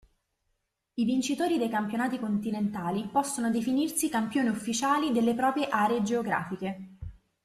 I vincitori dei campionati continentali possono definirsi campioni ufficiali delle proprie aree geografiche.